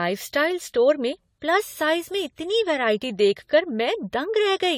Lifestyle store में plus size में इतनी वैराइटी देख कर मैं दंग रह गई।